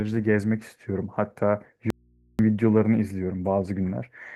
derecede gezmek istiyorum. Hatta videolarını izliyorum bazı günler.